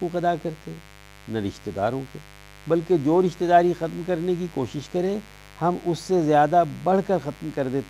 ادا کرتے نہ رشتہ داروں کے بلکہ جو رشتہ داری ختم کرنے کی کوشش کرے ہم اس سے زیادہ بڑھ کر ختم کر دیتے